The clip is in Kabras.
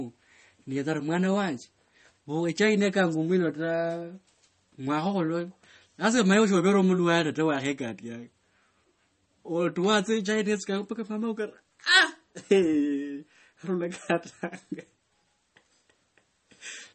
ni yotsa ari mwana wanje e chai no kangumu yino ta ng’wakho khulole sasa omanye ewe shovere mulwale ta wakhokatianga otua tsa echai netsikangumu mpaka mama auka ari aah heee ari olakatanga.